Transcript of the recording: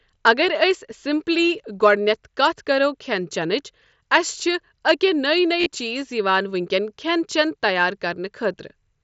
اگر أسۍ سمپلی گۄڈۄنٮ۪تھ کتھ کرو کھٮ۪ن چٮ۪نٕچ اسہِ چھ أکے نٔۍ نٔۍ چیٖز یِوان ؤنکیٚن کھٮ۪ن چٮ۪ن تیار کرنہٕ خٲطرٕ ۔